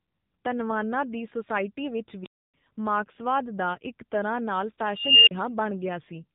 ਧੰਨਵਾਨਾਂ ਦੀ ਸੁਸਾਇਟੀ ਵਿਚ ਮਾਰਕਸਵਾਦ ਦਾ ਇਕ ਤਰ੍ਹਾਂ ਨਾਲ ਫੈਸ਼ਨ ਜਿਹਾ ਬਣ ਗਿਆ ਸੀ.